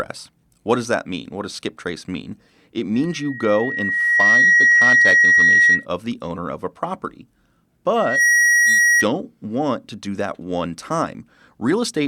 address. What does that mean? What does skip trace mean? It means you go and find the contact information of the owner of a property. But you don't want to do that one time. Real estate